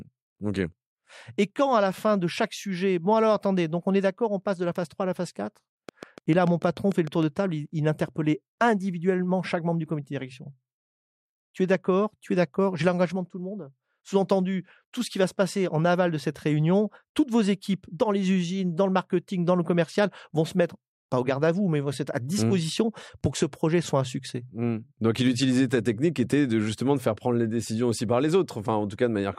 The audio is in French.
OK. Et quand à la fin de chaque sujet, bon alors attendez, donc on est d'accord, on passe de la phase 3 à la phase 4 Et là, mon patron fait le tour de table, il, interpellait individuellement chaque membre du comité de direction. Tu es d'accord Tu es d'accord J'ai l'engagement de tout le monde Sous-entendu, tout ce qui va se passer en aval de cette réunion, toutes vos équipes dans les usines, dans le marketing, dans le commercial vont se mettre pas au garde à vous, mais vont mettre à mmh. disposition pour que ce projet soit un succès. Mmh. Donc, il utilisait ta technique qui était de, justement de faire prendre les décisions aussi par les autres, enfin en tout cas de manière